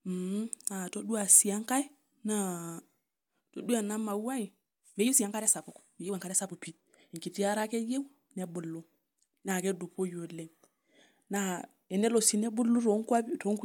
Naa todua sii enkae, naa todua ena mauai meyieu sii enkare sapuk, meyieu enkare sapuk pii enkiti are ake eyieu nebulu naa kedupoyu oleng',naa enolo sii nebulu toonkulie